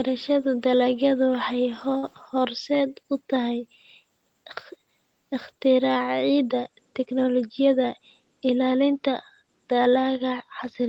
Beerashada dalaggu waxay horseed u tahay ikhtiraacida tignoolajiyada ilaalinta dalagga casriga